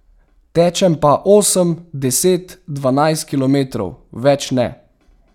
Tečem pa osem, deset, dvanajst kilometrov, več ne.